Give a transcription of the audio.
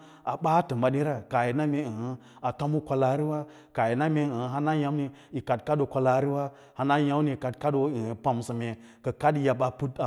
a daaso baatəwa ra kaah yi na mee a tom bə kwalaariba kaah yi na mee ə̌ə̌ ə̌ə̌ kanayâmni yi kaɗ kaɗoo kwalaariwa hanaya’mni yi kadoo u pamsə mee ka kaɗ yab a